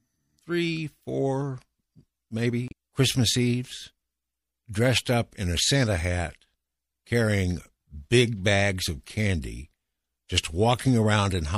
three, four, maybe Christmas Eves dressed up in a Santa hat, carrying big bags of candy, just walking around in